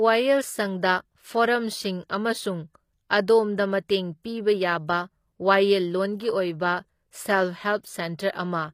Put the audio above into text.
ꯋꯥꯌꯦꯜꯁꯪꯗ ꯐꯣꯔꯝꯁꯤꯡ ꯑꯃꯁꯨꯡ ꯑꯗꯣꯝꯗ ꯃꯇꯦꯡ ꯄꯤꯕ ꯌꯥꯕ ꯋꯥꯌꯦꯜꯂꯣꯟꯒꯤ ꯑꯣꯏꯕ ꯁꯦꯜꯐ ꯍꯦꯜꯞ ꯁꯦꯟꯇꯔ ꯑꯃ